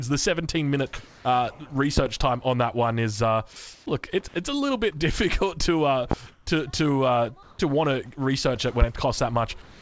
the 17 minute uh, research time on that one is... Uh, uh, look, it's it's a little bit difficult to uh, to to uh, to want to research it when it costs that much.